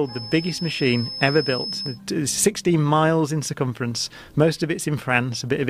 the biggest machine ever built, 16 miles in circumference. Most of it's in France, a bit of